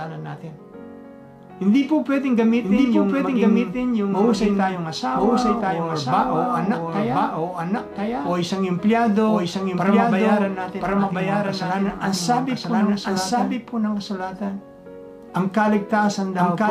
kasalanan natin. Hindi po pwedeng gamitin yung maging mahusay tayong asawa or ba o anak kaya o isang empleyado para mabayaran natin ang ating mga kasalanan. Ang sabi po ng kasulatan, ang